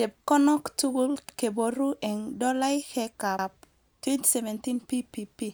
Chepkonok tugul keboru eng dollaihekab 2017 PPP